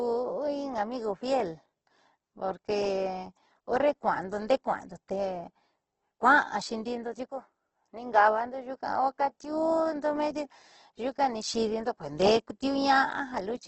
ku in amigo fiel porque horre kua'ando deé kua'ando te kua'anxi ndi'ido tiuku niingaabando nyuuka a katiundo mediu nyuuka niixi'idindo ko ndeetiuuña'a ja luchi